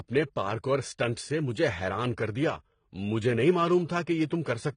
اپنے parkour stunt سے مجھے حیران کر دیا، مجھے نہیں معلوم تھا کہ یہ تم کر